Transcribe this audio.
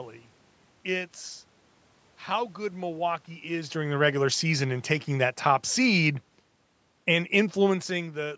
It's how good Milwaukee is during the regular season and taking that top seed and influencing the